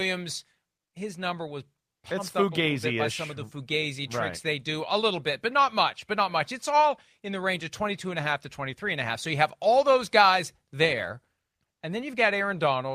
Williams – his number was it's fugazi by some of the fugazi tricks right. they do a little bit but not much but not much it's all in the range of 22 and a half to 23 and a half so you have all those guys there and then you've got aaron donald